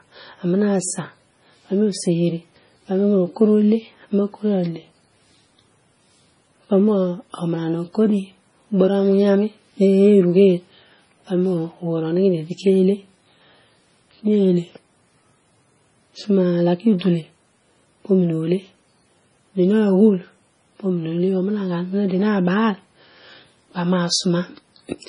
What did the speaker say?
arol masa parol oseri pani okoor ole ami wakoor ale parol onanaghan okodi obara awony arol mem merugheel parol obhoor onogho eedi ke eedi mele sinalaka udule pomimole adionaghul pomimole omanaghan madiona baal pani nasuna